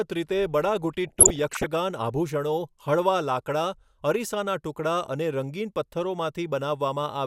રીતે, બડાગુટિટ્ટુ યક્ષગાન આભૂષણો હળવા લાકડા, અરીસાના ટુકડા અને રંગીન પથ્થરોમાંથી બનાવવામાં